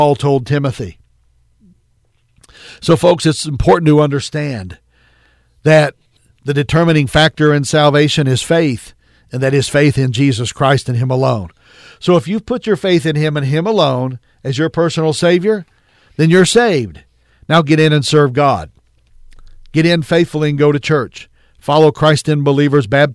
Paul told Timothy. So, folks, it's important to understand that the determining factor in salvation is faith, and that is faith in Jesus Christ and Him alone. So, if you've put your faith in Him and Him alone as your personal Savior, then you're saved. Now get in and serve God. Get in faithfully and go to church. Follow Christ in believers'